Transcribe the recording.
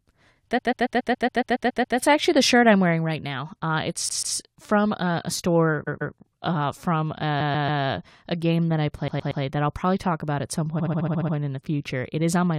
That's actually the shirt I'm wearing right now. Uh, it's from a, a store uh, from a, a game that I played that I'll probably talk about at some point in the future. It is on my